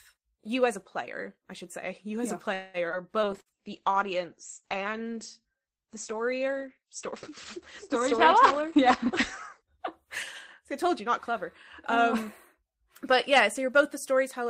you as a player, I should say, you as yeah. a player are both the audience and the storyer, stor- storyteller. storyteller? Yeah. See, I told you, not clever. Oh. Um, but yeah, so you're both the storyteller